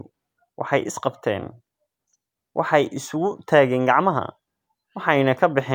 waxay isqabteen, waxay isugu tageen gacmaha, waxayna ka baxeen